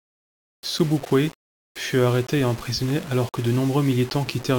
Sobukwe fut arrêté et emprisonné alors que de nombreux militants quittèrent